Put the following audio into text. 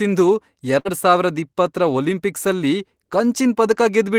ಸಿಂಧೂ ಎರಡ್ ಸಾವರದ್ ಇಪ್ಪತ್ರ ಒಲಿಂಪಿಕ್ಸಲ್ಲಿ ಕಂಚಿನ್ ಪದಕ